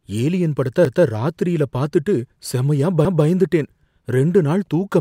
"Alien" படத்த ராத்திரியில பாத்துட்டு செமையா பயந்துட்டேன். ரெண்டு நாள் தூக்கமே